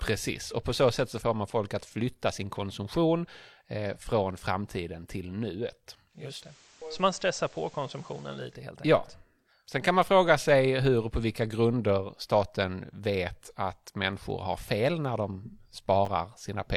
Precis, och på så sätt så får man folk att flytta sin konsumtion eh, från framtiden till nuet. Just det. Så man stressar på konsumtionen lite helt enkelt. Ja. Sen kan man fråga sig hur och på vilka grunder staten vet att människor har fel när de sparar sina